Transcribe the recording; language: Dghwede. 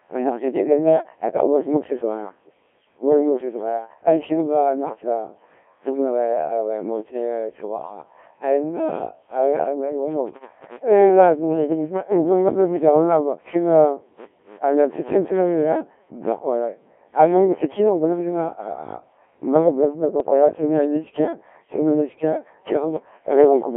taknah cha tiədanne ai kaəcha wircha makcha sghaya wirmakcha sghaya ai chkaniva nah cha dagnaghe aghe murcha ghuwa. a ha ayanna ghigh ali gdass vanauai ai laəzna dagna vna ngablak mbichaghghar laəva skina anach chanchana ghigha blahk kwaraya amma ngacha chinagh goleva zna a. a ngagh blakda kwakwara chanai nichske changanachkse kihava ghughankwa